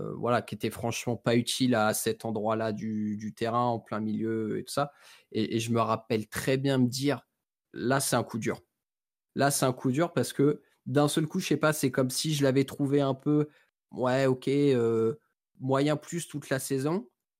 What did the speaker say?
voilà, qui était franchement pas utile à cet endroit-là du, terrain, en plein milieu et tout ça. Et, je me rappelle très bien me dire, là, c'est un coup dur. Là, c'est un coup dur parce que d'un seul coup, je sais pas, c'est comme si je l'avais trouvé un peu, ouais, ok, euh, moyen plus toute la saison.